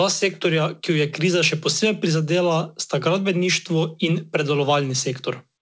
Dva sektorja, ki ju je kriza še posebej prizadela, sta gradbeništvo in predelovalni sektor.